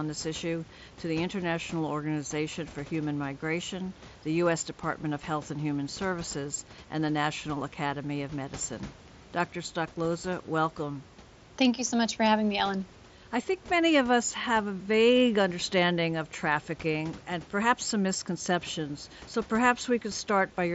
on this issue to the International Organization for Human Migration, the U.S. Department of Health and Human Services, and the National Academy of Medicine. Dr. Stoklosa, welcome. Thank you so much for having me, Ellen. I think many of us have a vague understanding of trafficking and perhaps some misconceptions. So perhaps we could start by your